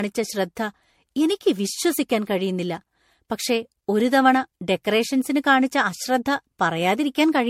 കാണിച്ച ശ്രദ്ധ എനിക്ക് വിശ്വസിക്കാൻ കഴിയുന്നില്ല, പക്ഷേ ഒരു തവണ ഡെക്കറേഷൻസിനു കാണിച്ച അശ്രദ്ധ പറയാതിരിക്കാൻ